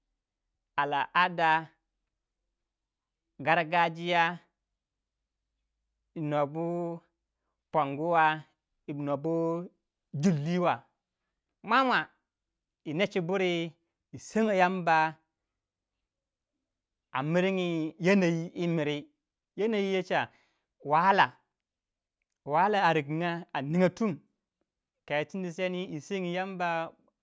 noh bu pongu wa, nobu juldi wa. mwa mwa yi necha buri yi sengo yamba a mir ngi a ninga tum kayi sindi sendi yi sengi yamba